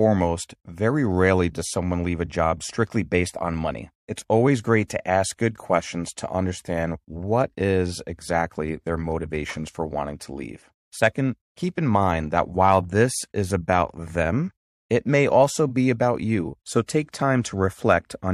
foremost, very rarely does someone leave a job strictly based on money. It's always great to ask good questions to understand what is exactly their motivations for wanting to leave. Second, keep in mind that while this is about them, it may also be about you. So, take time to reflect on